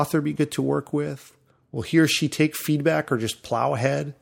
author be good to work with? Will he or she take feedback or just plow ahead?